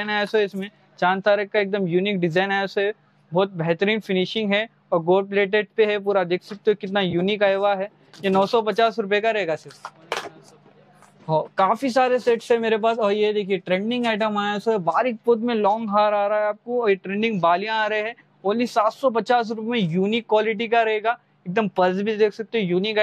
आया सो इसमें चांद तारे का एकदम यूनिक डिज़ाइन आया सो बहुत बेहतरीन फिनिशिंग है और गोल्ड प्लेटेड पे है पूरा देख सकते हो कितना यूनिक आया हुआ है ये नौ सौ पचास रुपये का रहेगा सिर्फ हो हाँ, काफ़ी सारे सेट्स है मेरे पास और ये देखिए ट्रेंडिंग आइटम आया है सो बारीक पुत में लॉन्ग हार आ रहा है आपको और ये ट्रेंडिंग बालियाँ आ रहे हैं ओनली सात सौ पचास रुपये में यूनिक क्वालिटी का रहेगा एकदम पर्स भी देख सकते हो यूनिक